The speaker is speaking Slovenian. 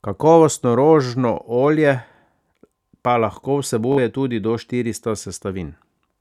Kakovostno rožno olje pa lahko vsebuje tudi do štiristo sestavin.